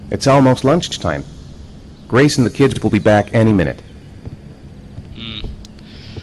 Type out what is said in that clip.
It's almost lunchtime. Grace and the kids will be back any minute. Hmm.